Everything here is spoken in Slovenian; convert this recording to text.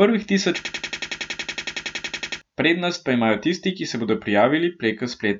Prvih tisoč prednost pa imajo tisti, ki se bodo prijavili preko spleta.